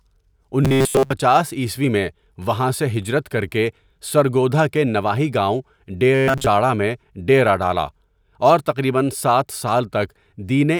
انیس سو پنچاس عیسوی میں وہاں سےہجرت کرکےسرگودھاکےنواحی گاؤں ڈیرہ جاڑامیں ڈیرہ ڈالا اور تقریباسات سال تک دین